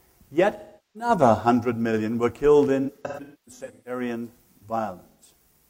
yet another 100 million were killed in ethnic and sectarian violence.